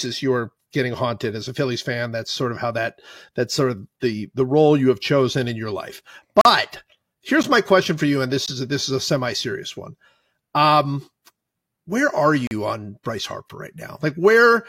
you are getting haunted as a Phillies fan. That's sort of how that that's sort of the the role you have chosen in your life. But here's my question for you, and this is a, this is a semi serious one. Um, where are you on Bryce Harper right now? Like where